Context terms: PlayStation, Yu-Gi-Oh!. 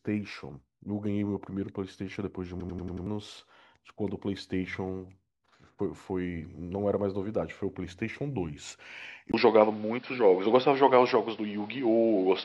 PlayStation, eu ganhei o meu primeiro PlayStation depois de anos, de quando o PlayStation foi, foi- não era mais novidade, foi o PlayStation dois Eu jogava muitos jogos. Eu gostava de jogar os jogos do Yu-Gi-Oh! Eu gostava